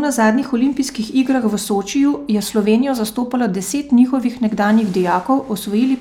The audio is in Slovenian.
na zadnjih olimpijskih igrah v Sočiju je Slovenijo zastopalo deset njihovih nekdanjih dijakov, osvojili